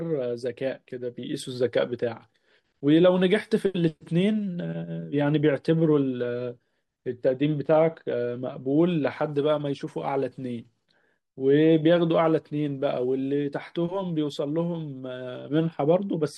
آه، ذكاء كده بيقيسوا الذكاء بتاعك ولو نجحت في الاتنين آه، يعني بيعتبروا ال- آه، التقديم بتاعك آه، مقبول لحد بقى ما يشوفوا اعلى اتنين وبياخدوا اعلى اتنين بقى واللي تحتهم بيوصل لهم آه، منحة برضو بس